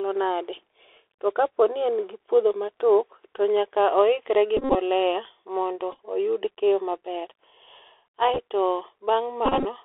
nade. To ka po ni en gi puodho matok, to nyaka oikore gi mbolea mondo oyud keyo maber. Aeto bang' mano